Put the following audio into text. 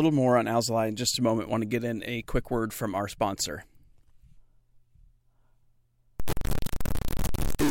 little more on Alzolay in just a moment. Want to get in a quick word from our sponsor. Uh,